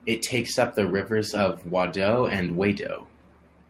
it takes up the rivers Rodau and Wiedau.